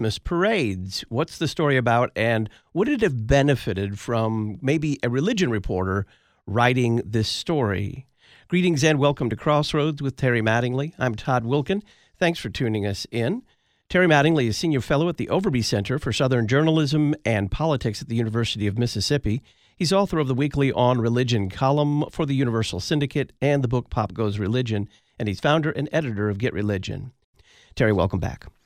parades. What's the story about, and would it have benefited from maybe a religion reporter writing this story? Greetings and welcome to Crossroads with Terry Mattingly. I'm Todd Wilken. Thanks for tuning us in. Terry Mattingly is senior fellow at the Overby Center for Southern Journalism and Politics at the University of Mississippi. He's author of the weekly On Religion column for the Universal Syndicate and the book Pop Goes Religion, and he's founder and editor of Get Religion. Terry, welcome back.